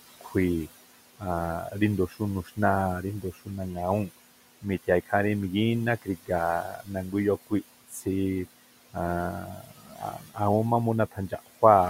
naꞌkhui̱i̱ a̱a̱nꞌ ríndo̱o xú nuxnáa̱ ríndo̱o xú naŋawúu̱nꞌ mithia̱a ikháán rí migíná kri̱ga̱a̱ na̱nguá iyoo̱ ákhuiꞌtsii̱ awúún má mú nathandxaꞌjuáa̱,